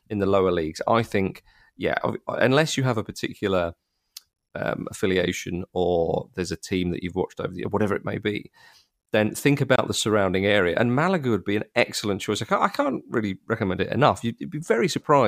in the lower leagues, I think, yeah, unless you have a particular um, affiliation or there's a team that you've watched over the whatever it may be, then think about the surrounding area. And Malaga would be an excellent choice. I can't, I can't really recommend it enough. You'd, you'd, be very surprised,